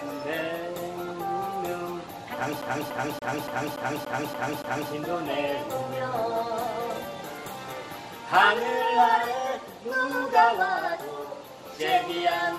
당신도 내 하늘 아래 누가 와도 제비 안